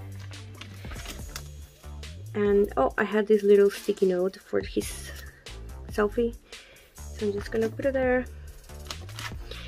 and oh I had this little sticky note for his selfie I'm just gonna put it there